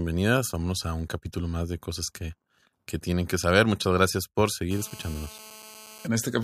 bienvenidas. Vámonos a un capítulo más de cosas que, que tienen que saber. Muchas gracias por seguir escuchándonos. En este